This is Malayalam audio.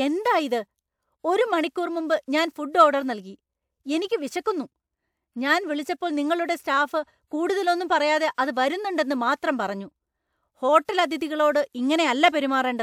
എന്തായിത്? ഒരു മണിക്കൂർ മുമ്പ് ഞാൻ ഫുഡ് ഓർഡർ നൽകി, എനിക്ക് വിശക്കുന്നു. ഞാൻ വിളിച്ചപ്പോൾ നിങ്ങളുടെ സ്റ്റാഫ് കൂടുതൽ ഒന്നും പറയാതെ അത് വരുന്നുണ്ടെന്നു മാത്രം പറഞ്ഞു. ഹോട്ടൽ അതിഥികളോട് ഇങ്ങനെയല്ല പെരുമാറേണ്ടത്.